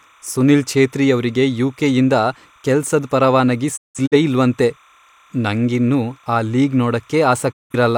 ಸುನೀಲ್ ಛೇತ್ರಿಯವ್ರಿಗೆ ಯು.ಕೆ.ಯಿಂದ ಕೆಲ್ಸದ್ ಪರವಾನಗಿ ಸಿಗ್ಲೇ ಇಲ್ವಂತೆ, ನಂಗಿನ್ನು ಆ ಲೀಗ್ ನೋಡಕ್ಕೇ ಆಸಕ್ತಿಯಿರಲ್ಲ.